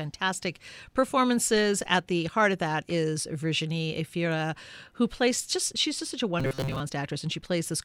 fantastic performances. At the heart of that is Virginie Efira, who plays just she's just such a wonderfully nuanced actress, and she plays this